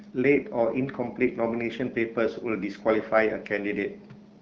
late or incomplete nomination papers will disqualify A candidate